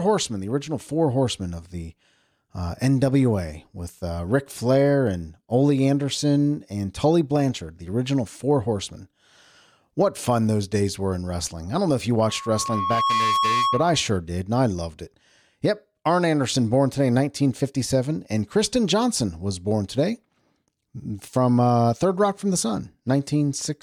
Horsemen, the original Four Horsemen of the uh, NWA with uh, Ric Flair and Ole Anderson and Tully Blanchard, the original Four Horsemen. What fun those days were in wrestling. I don't know if you watched wrestling back in those days, but I sure did, and I loved it. Yep, Arn Anderson, born today in 1957, and Kristen Johnston was born today from uh, Third Rock from the Sun,